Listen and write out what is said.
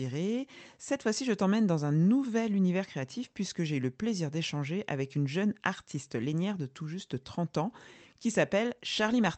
inspiré. Cette fois-ci, je t'emmène dans un nouvel univers créatif puisque j'ai eu le plaisir d'échanger avec une jeune artiste lénière de tout juste 30 ans qui s'appelle Charlie